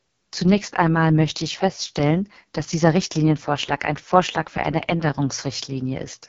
Zunächst einmal möchte ich feststellen, dass dieser Richtlinienvorschlag ein Vorschlag für eine Änderungsrichtlinie ist.